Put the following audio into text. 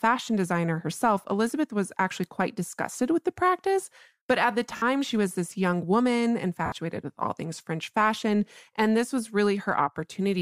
fashion designer herself, Elizabeth was actually quite disgusted with the practice but at the time, she was this young woman infatuated with all things French fashion, and this was really her opportunity